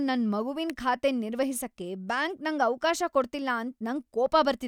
ನನ್ ಮಗುವಿನ್ ಖಾತೆನ್ ನಿರ್ವಹಿಸಕ್ಕೆ ಬ್ಯಾಂಕ್ ನಂಗ್ ಅವ್ಕಾಶ ಕೊಡ್ತಿಲ್ಲ ಅಂತ ನಂಗ್ ಕೋಪ ಬರ್ತಿದೆ.